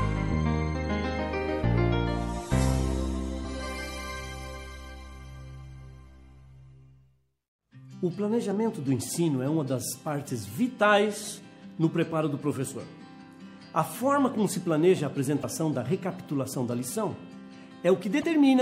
O planejamento do ensino é uma das partes vitais no preparo do professor. A forma como se planeja a apresentação da recapitulação da lição é o que determina